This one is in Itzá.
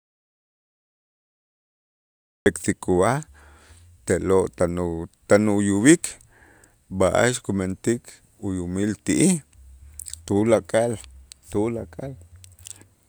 wa'an kupeksik kub'aj te'lo' tan u- tan uyub'ik b'a'ax kumentik uyumil ti'ij tulakal tulakal